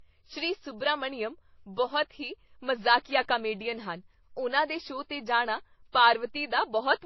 ਸ਼੍ਰੀ ਸੁਬਰਾਮਣੀਅਮ ਬਹੁਤ ਹੀ ਮਜ਼ਾਕੀਆ ਕਾਮੇਡੀਅਨ ਹਨ। ਉਨ੍ਹਾਂ ਦੇ ਸ਼ੋਅ 'ਤੇ ਜਾਣਾ ਪਾਰਵਤੀ ਦਾ ਬਹੁਤ